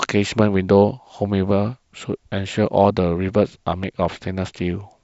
casement windows homeowners should ensure all that rivets are made of stainless steel